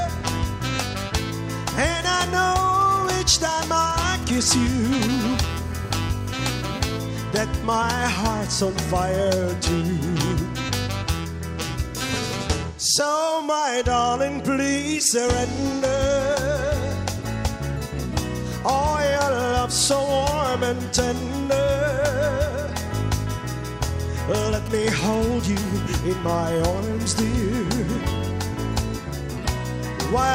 you That my heart's on fire too So my darling please surrender All your love so warm and tender Let me hold you in my arms dear While